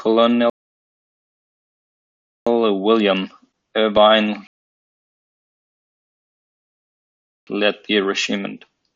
Colonel William Irvine led the regiment.